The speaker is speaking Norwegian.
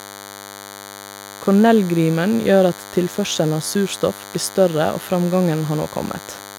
Cornell-grimen gjør at tilførselen av surstoff blir større og framgangen har nå kommet.